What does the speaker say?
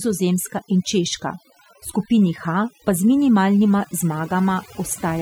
Nizozemska in Češka, v skupini H pa z minimalnima zmagama ostajata